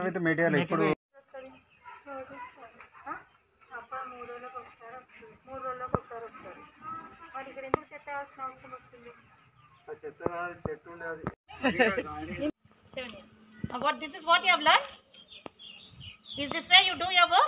With material ఇప్పుడు What this is what you have learned? Is this where you do your work?